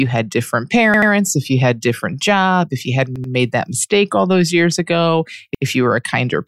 you had different parents, if you had different job, if you hadn't made that mistake all those years ago, if you were a kinder